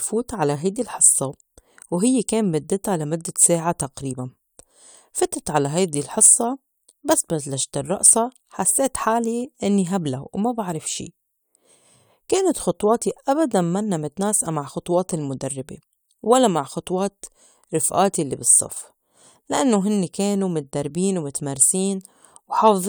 فوت على هيدي الحصّة وهيّ كان مدّتا لمدّة ساعة تقريباً، فتت على هيدي الحصّة بس بلّشت الرقصة حسّيت حالي إنّي هبلا وما بعرف شي كانت خطواتي أبداً منّا متْناسْقة مع خطوات المُدرّبة ولا مع خطوات رفئاتي الّي بالصّف لإنّو هنّي كانو متدربين ومتمرسين وحافظين